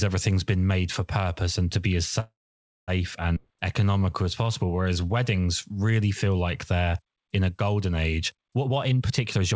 everything's been made for purpose and to be as safe and economical as possible. Whereas weddings really feel like they're in a golden age. What what in particular is your